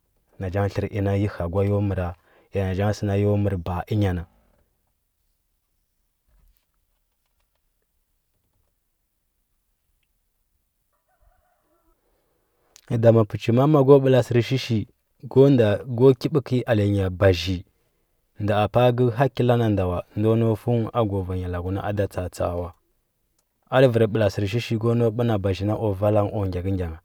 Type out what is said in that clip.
na cha ngə tlər in da yi hə gwa yo mətra y ana cha ngə yo mər ba. a ənya na kəi daa pə chi ma. a ma ko bəla sərshishi go ki bə i kəi alenya bazhi nda ma pa. a ngə hakila nan da wan do nau fu ngə vanya lagu na da tsa. a wa adə vir bəla sərshishi go nau bə na vanya ndə na o vala o gyakəgya gha